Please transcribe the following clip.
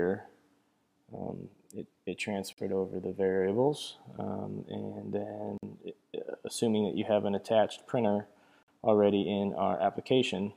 um, it, it transferred over the variables. Um, and then it, uh, assuming that you have an attached printer already in our application,